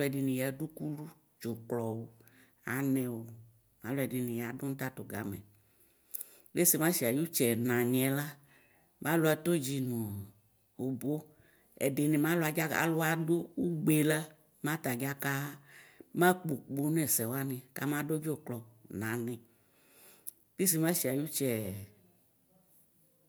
ɛdini yadʋ ʋkʋlʋ dzʋklɔ anɛo alʋ ɛdini yadʋ nʋ tatʋ gamɛ krisimasi ayʋtsi ɛnamɛ la malʋ atɔdzi nʋ obo ɛdini malʋ adzaka alowa dʋ ʋgbela mata adzaka kpʋkpo nʋ ɛsɛ wani kamadʋ dzuklɔ nanɛ krisimasi ayʋtsi